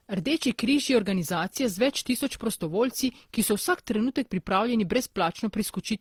Rdeči križ je organizacija z več tisoč prostovoljci, ki so vsak trenutek pripravljeni brezplačno priskočiti